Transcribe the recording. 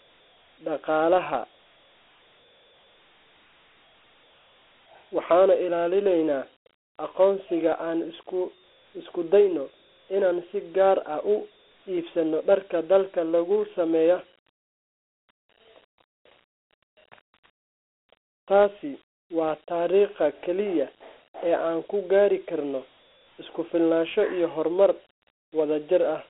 daqalaha, waxana ilalineyna aqoonsiga an iskudayno inan si gaar ah uu ibsano darka dadka gaar ah usameya, taasi wa tarigta kaliya an kugaarikarno iskufilnasho iyo hormar wadajir ah